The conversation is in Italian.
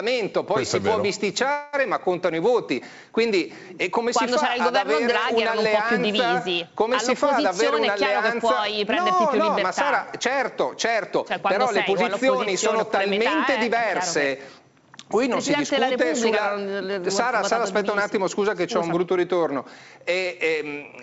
Parlamento, poi Questo si può bisticciare, ma contano i voti. Quindi, e come Quando si fa il governo Draghi erano un po' più divisi. Come si fa ad avere un'alleanza? Che puoi prenderti no, più libertà. ma Sara, certo, certo, cioè, però le posizioni sono talmente scelte eh, diverse. Qui non si discute sulla... Sara, Sara aspetta un attimo, scusa che c'è un brutto ritorno. E, e,